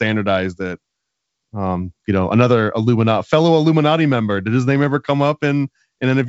standardized it. Um, you know, another Illuminati fellow Illuminati member. Did his name ever come up in in any of